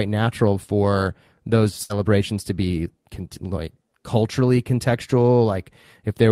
natural for those celebrations to be like culturally contextual. Like if there